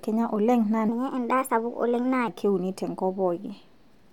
Kenya oleng NAA ninye endaa sapuk oleng NAA keuni tenkop pookin